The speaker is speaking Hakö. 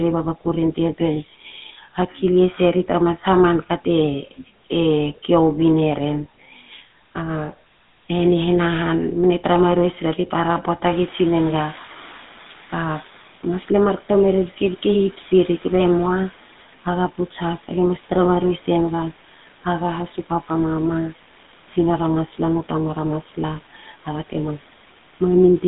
ba baku en te yantuei haklia seri tra man sha man kate kiou bin eren a heni hna han mne tra maruei seri para pota ge tsinega a masla. mar kto, weri rke hipsi ri kbemua. aga puts has age mne tra maruei senga aga has u papa mama. tsinara masla nu tamara maslabaga temas mamin ti